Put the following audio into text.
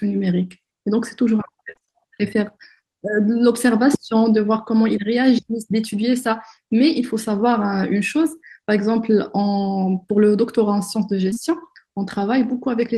numériques. Et donc, c'est toujours un test. Je préfère euh, de l'observation, de voir comment ils réagissent, d'étudier ça. Mais il faut savoir hein, une chose, par exemple, en- pour le doctorat en sciences de gestion, on travaille beaucoup avec les